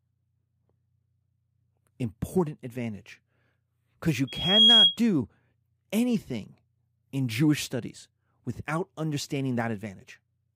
important advantage because you cannot do anything in Jewish studies without understanding that advantage